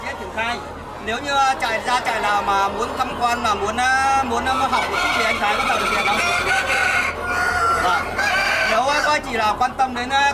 dễ triển khai nếu như à, trại ra trại nào mà muốn tham quan mà muốn à, muốn à, học một chút thì anh Thái có tạo điều kiện không? À, nếu các chỉ là quan tâm đến